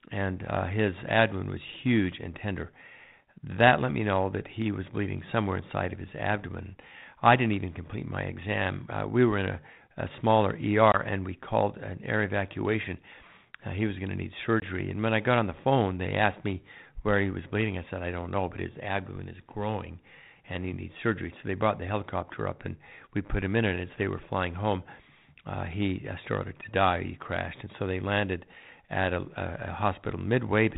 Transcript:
and uh, his abdomen was huge and tender. That let me know that he was bleeding somewhere inside of his abdomen. I didn't even complete my exam. Uh, we were in a, a, smaller ER, and we called an air evacuation. Uh, he was going to need surgery, and when I got on the phone, they asked me where he was bleeding. I said, I don't know, but his abdomen is growing and he needs surgery. So they brought the helicopter up and we put him in it. As they were flying home, uh, he uh, started to die. He crashed. And so they landed at a, a, hospital midway